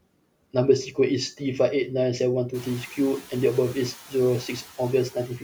number sequence is T five eight nine seven one two three Q and date of birth is sixth August nineteen